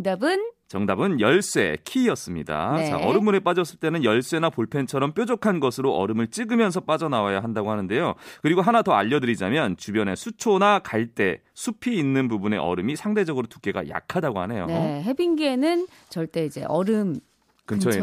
정답은 정답은 열쇠, 키였습니다. 네. 자, 얼음물에 빠졌을 때는 열쇠나 볼펜처럼 뾰족한 것으로 얼음을 찍으면서 빠져나와야 한다고 하는데요. 그리고 하나 더 알려드리자면 주변에 수초나 갈대, 숲이 있는 부분의 얼음이 상대적으로 두께가 약하다고 하네요. 네, 해빙기에는 절대 이제 얼음 근처에는